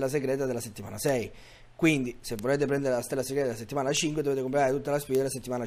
segreta della settimana 6. Quindi, se volete prendere la stella segreta della settimana 5, dovete comprare tutta la sfida della settimana